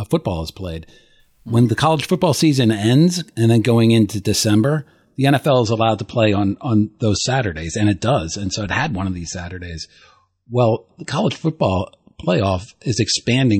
uh, football is played. When the college football season ends, and then going into December, the NFL is allowed to play on on those Saturdays, and it does. And so it had one of these Saturdays. Well, the college football playoff is expanding